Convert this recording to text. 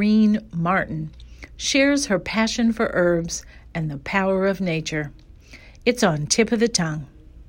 Corinne Martin shares her passion for herbs and the power of nature. It's on tip of the tongue.